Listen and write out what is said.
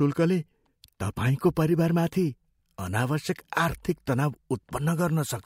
शुल्कले तपाईँको परिवारमाथि अनावश्यक आर्थिक तनाव उत्पन्न गर्न सक्छ।